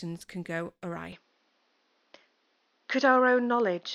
can go awry. Could our own knowledge